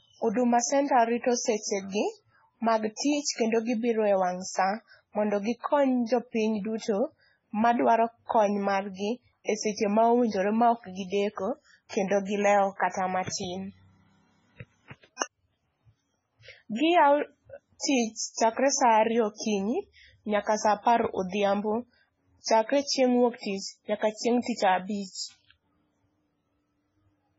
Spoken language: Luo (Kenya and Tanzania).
huduma center rito sechegi mag tich kendo gibiro e wang' saa, mondo gikony jopiny duto madwaro kony mag gi eseche ma owinjore ma ok gideko kendo gilewo kata matin. Giyaw tich chakre saa ariyo okinyi nyaka saa apar odhiambo chakre chieng' wuok tich nyaka chieng' tich abich.